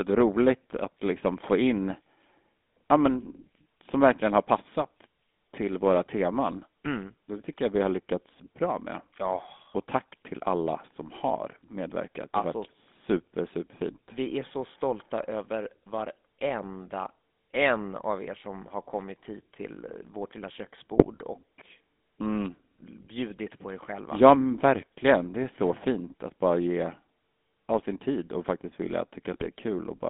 roligt att liksom få in, ja men, som verkligen har passat till våra teman. Mm. Det tycker jag vi har lyckats bra med. Oh. Och tack till alla som har medverkat. Det har alltså, varit super, superfint. Vi är så stolta över varenda en av er som har kommit hit till vårt lilla köksbord och mm bjudit på er själva. Ja, verkligen. Det är så fint att bara ge av sin tid och faktiskt vilja tycka att det är kul och